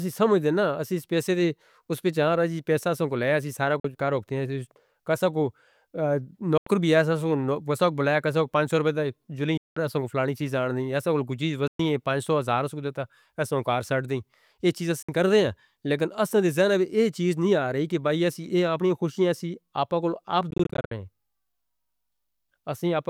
اسیں سمجھ دے نا، اسیں اس پیسے دے اس پچارہ جی پیسہ سن کو لے۔ اسیں سارا کچھ کاروکتے ہیں۔ کس کو نوکر بھی ایسا سن، بسا کو بلائے، کس کو پانچ سو روپے دا جلیں ایسا کو فلانی چیز آدھنی۔ ایسا کو کوئی چیز وزنی ہے، پانچ سو ہزار دے دیتا۔ اس کو کار سٹ دیں۔ یہ چیز اسیں کر رہے ہیں۔ لیکن اسنے ذہن ہے بھی یہ چیز نہیں آ رہی کہ بھائی اسیں اپنی خوشیاں اسیں آپا کو لوں آپ دور کر رہے ہیں۔ اسیں آپا